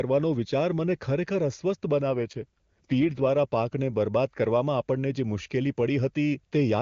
કરવાનો વિચાર મને ખરેખર અસ્વસ્થ બનાવે છે. તીડ દ્વારા પાકને બરબાદ કરવામાં આપણને જે મુશ્કેલી પડી હતી, તે